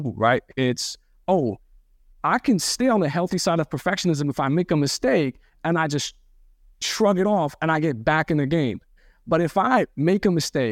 right? It's, oh, I can stay on the healthy side of perfectionism if I make a mistake and I just shrug it off and I get back in the game. But if I make a mistake